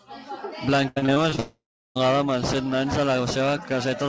Blancaneu es amagada amb els set nans a la seva caseta